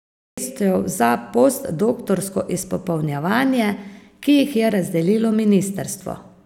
sredstev za postdoktorsko izpopolnjevanje, ki jih je razdelilo ministrstvo.